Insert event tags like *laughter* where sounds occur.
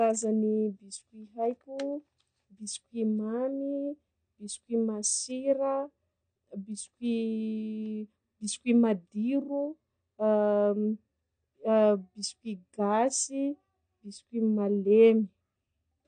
karazagny biscuit haiko: biscuit mamy, biscuit masira, biscuit *hesitation* biscuit madiro, *hesitation* biscuit gasy, biscuit malemy.